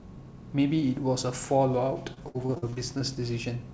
maybe IT was A fallout over A business decision